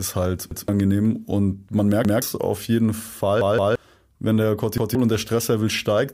ist halt unangenehm und man merkt das auf jeden Fall, wenn der Cortisol und der Stresslevel steigt.